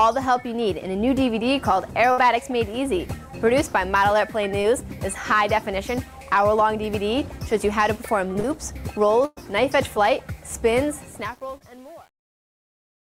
the help you need in a new DVD called Aerobatics Made Easy. Produced by Model Airplane News, this high definition, hour long DVD shows you how to perform loops, rolls, knife edge flight, spins, snap rolls, and more. With John's step by